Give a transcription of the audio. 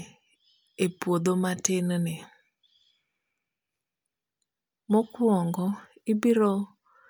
e puodho matin ni. Mokuongo ibiro